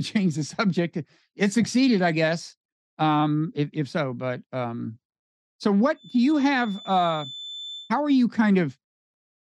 change the subject. It succeeded, I guess. Um, if, if so, but um, so what do you have? Uh, how are you kind of